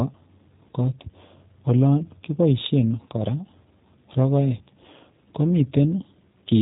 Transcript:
kot. Olan kipaishen kora rokoet komiten kiit